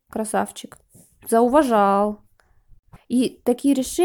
красавчик, зауважал. И такие решения,